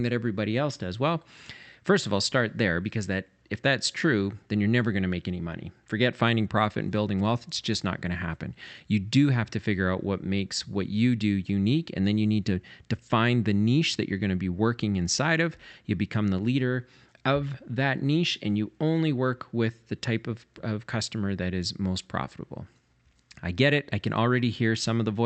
that everybody else does well first of all start there because that if that's true, then you're never going to make any money. Forget finding profit and building wealth, it's just not going to happen. You do have to figure out what makes what you do unique, and then you need to define the niche that you're going to be working inside of. You become the leader of that niche, and you only work with the type of, of customer that is most profitable. I get it. I can already hear some of the